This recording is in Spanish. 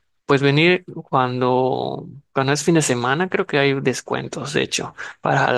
pues venir cuando, cuando es fin de semana, creo que hay descuentos, de hecho, para